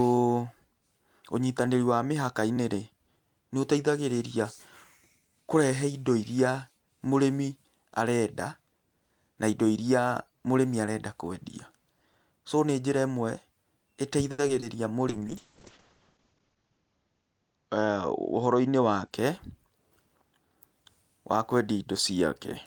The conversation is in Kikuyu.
ũnyitanĩri wa mĩhaka-inĩ rĩ, nĩũteithagĩrĩria kũrehe indo iria mũrĩmi arenda ana indo iria mũrĩmi arenda kwendia. So nĩ njĩra ĩmwe ĩteithagĩrĩria mũrĩmi ũhoro-inĩ wake wa kwendia indo ciake.